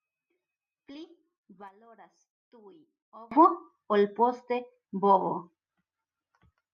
Pli valoras tuj ovo, ol poste bovo.